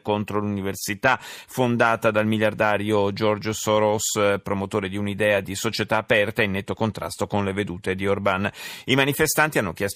contro l'università fondata dal miliardario Giorgio Soros, promotore di un'idea di società aperta in netto contrasto con le vedute di Orban. I manifestanti hanno chiesto